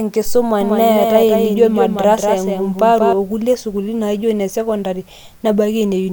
enkisuma neetae inijo madrasa, kumbarru, onkulie esukuul naijo enesekondari nebaiki ene